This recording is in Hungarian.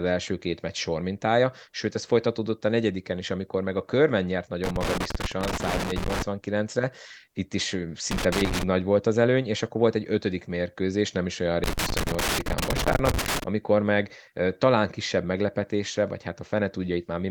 első két meccs sormintája, sőt ez folytatódott a negyediken is, amikor meg a körben nyert nagyon magabiztosan 104-89-re, itt is szinte végig nagy volt az előny, és akkor volt egy ötödik mérkőzés, nem is olyan rég 28-án vasárnap, amikor meg talán kisebb meglepetésre, vagy hát a fene tudja itt már mi